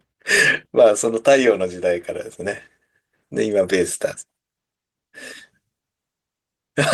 まあ、その太陽の時代からですね。で、今、ベイスターズ。